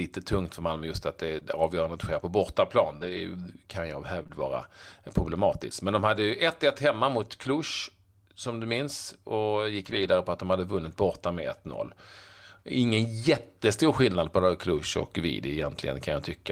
tungt för Malmö just att det avgörandet sker på bortaplan. Det är, kan ju av hävd vara problematiskt. Men de hade ju 1-1 hemma mot Cluj, som du minns, och gick vidare på att de hade vunnit borta med 1-0 ingen jättestor skillnad på Cluj och Vidi egentligen kan jag tycka